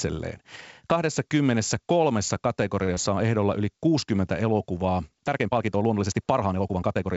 itselleen. 23 kategoriassa on ehdolla yli 60 elokuvaa. Tärkein palkinto on luonnollisesti parhaan elokuvan kategoria,